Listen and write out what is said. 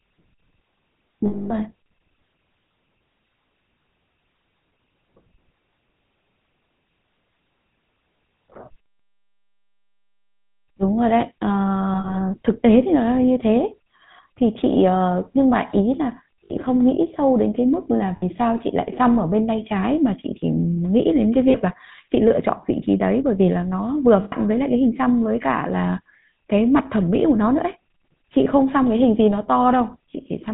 đúng rồi đúng rồi đấy Ờ, thực tế thì nó là như thế thì chị ờ, nhưng mà ý là chị không nghĩ sâu đến cái mức là vì sao chị lại xăm ở bên tay trái mà chị chỉ nghĩ đến cái việc là chị lựa chọn vị trí đấy bởi vì là nó vừa vặn với lại cái hình xăm với cả là cái mặt thẩm mỹ của nó nữa ấy. Chị không xăm cái hình gì nó to đâu chị chỉ xăm